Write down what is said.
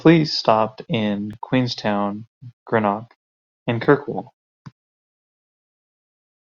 fleet stopped in Queenstown, Greenock, and Kirkwall.